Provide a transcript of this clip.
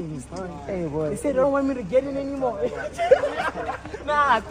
Hey, boy. They said they don't want me to get in anymore. nah,